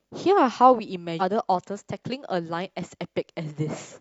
here are how we imagined other authors tackling a line as epic as this